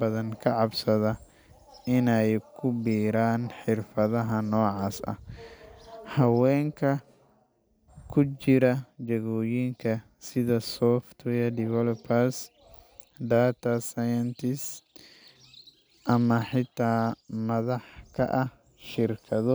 badan ka cabsada in ay ku biiraan xirfadaha noocaas ah. haweenka ku jira jagooyinka sida software developers data scientist ama xitaa madaxda ah shirkado